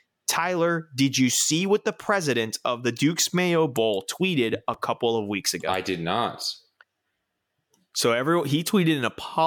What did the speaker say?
Tyler, did you see what the president of the Duke's Mayo Bowl tweeted a couple of weeks ago? I did not. So everyone he tweeted an apology